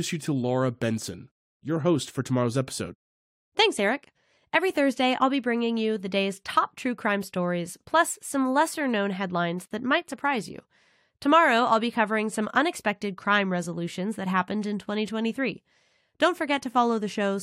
you to Laura Benson, your host for tomorrow's episode. Thanks, Eric. Every Thursday, I'll be bringing you the day's top true crime stories, plus some lesser known headlines that might surprise you. Tomorrow, I'll be covering some unexpected crime resolutions that happened in 2023. Don't forget to follow the show